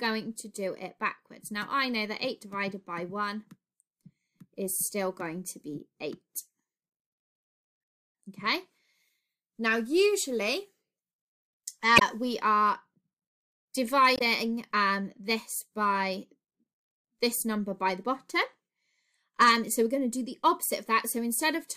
going to do it backwards. Now, I know that 8 divided by 1 is still going to be 8. Okay, now usually uh, we are dividing um, this by this number by the bottom um, so we're going to do the opposite of that. So instead of